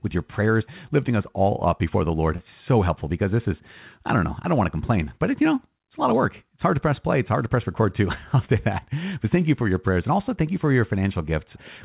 with your prayers, lifting us all up before the Lord. It's so helpful because this is, I don't know, I don't want to complain, but it's, you know, it's a lot of work. It's hard to press play. It's hard to press record too. I'll say that. But thank you for your prayers and also thank you for your financial gifts.